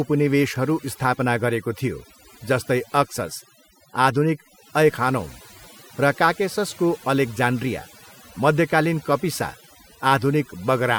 उपनिवेशहरू स्थापना गरेको थियो, जस्तै अक्सस, आधुनिक ऐ खानौम, र काकेससको अलेक्जान्ड्रिया, मध्यकालीन कपिसा, आधुनिक बगराम।